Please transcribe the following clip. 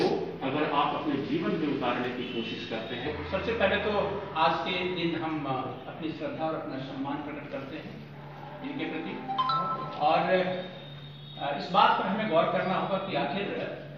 अगर आप अपने जीवन में उतारने की कोशिश करते हैं तो सबसे पहले तो आज के दिन हम अपनी श्रद्धा और अपना सम्मान प्रकट करते हैं इनके प्रति और इस बात पर हमें गौर करना होगा कि आखिर